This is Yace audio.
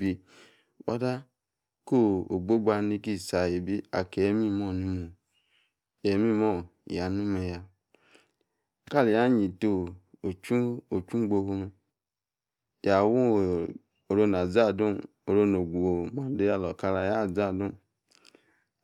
whether ko ogbogba nikisi ayibi eyi imimo yanu omuya Kali ya yeta ochu igbofu me̱ yi wa orona azadun orona oguo mande alo okara yaza dung.